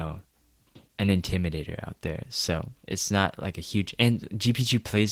know, an intimidator out there. So, it's not like a huge and GP2 plays